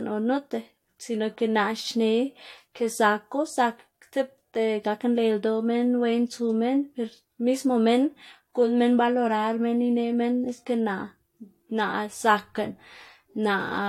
o nuta. Sino ke naꞌ xne ke zaku zak tipta gak nle ldoꞌ minn wen tsu minn ver mismo minn guꞌnn minn valorar minn ineꞌ minn ske naꞌ, naꞌ zakná, naꞌ